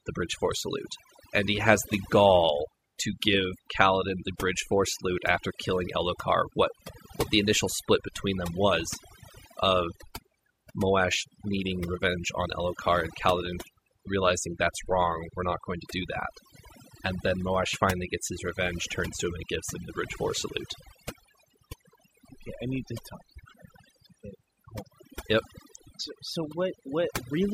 the Bridge Four salute, and he has the gall to give Kaladin the Bridge Four salute after killing Elhokar. What what the initial split between them was of Moash needing revenge on Elhokar and Kaladin realizing that's wrong. We're not going to do that. And then Moash finally gets his revenge, turns to him, and gives him the Bridge Four salute. Okay, I need to talk here for a minute. Okay, hold on. Yep. So, so what what really